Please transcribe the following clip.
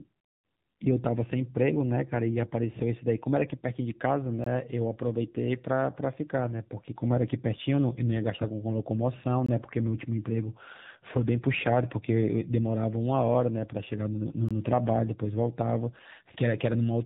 E eu tava sem emprego, né, cara? E apareceu esse daí. Como era aqui pertinho de casa, né? Eu aproveitei pra, pra ficar, né? Porque como era aqui pertinho, eu não, eu não ia gastar com, com locomoção, né? Porque meu último emprego foi bem puxado, porque eu demorava uma hora, né, pra chegar no, no, no trabalho, depois voltava, que era, que era numa outra